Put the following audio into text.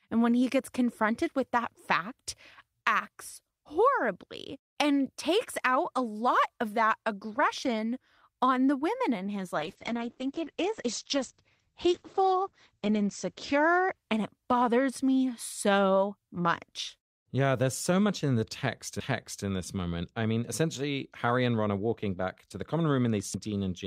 And when he gets confronted with that fact, acts horribly and takes out a lot of that aggression on the women in his life. And I think it is, it's just hateful and insecure, and it bothers me so much. Yeah, there's so much in the text in this moment. I mean, essentially, Harry and Ron are walking back to the common room and they've seen Dean and